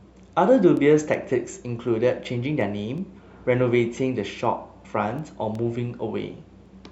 other dubious tactics included changing their name renovating the shopfront or moving away